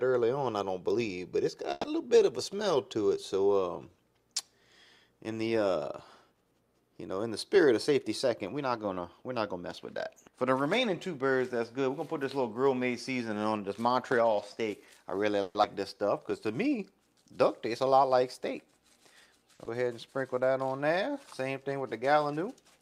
early on, I don't believe. But it's got a little bit of a smell to it. So, um, in the, uh, you know, in the spirit of safety second, we're not gonna we're not gonna mess with that. For the remaining two birds, that's good. We're gonna put this little Grill Mates seasoning on this Montreal steak. I really like this stuff because to me, duck tastes a lot like steak. So I'm go ahead and sprinkle that on there. Same thing with the Galanu.